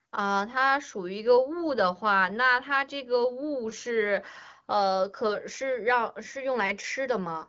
啊，它属于一个物的话，那它这个物是，呃，可是让是用来吃的吗？